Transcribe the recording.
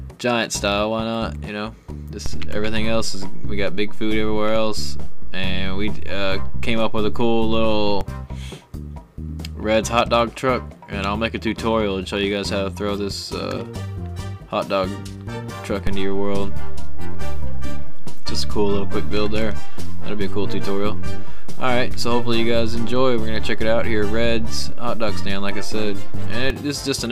giant style, why not? You know, just everything else is we got big food everywhere else and we uh, came up with a cool little Red's hot dog truck and I'll make a tutorial and show you guys how to throw this uh, hot dog truck into your world. Just a cool little quick build there. That'll be a cool tutorial. Alright, so hopefully you guys enjoy. We're going to check it out here. Red's hot dog stand, like I said. And it, this is just